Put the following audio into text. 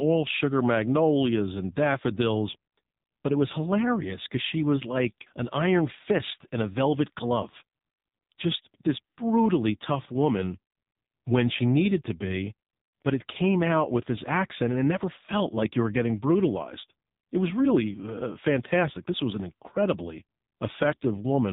all sugar magnolias and daffodils. But it was hilarious because she was like an iron fist in a velvet glove. Just this brutally tough woman when she needed to be, but it came out with this accent and it never felt like you were getting brutalized. It was really uh, fantastic. This was an incredibly effective woman